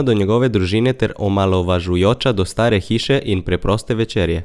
do njegove družine ter omalovažujoča do stare hiše in preproste večerje.